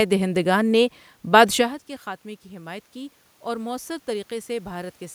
دہندگان نے بادشاہت کے خاتمے کی حمایت کی، اور مؤثر طریقے سے بھارت کے